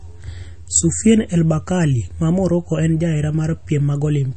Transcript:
Soufiane El Bakkali maa Morocco en jahera mar piem mag Olympic.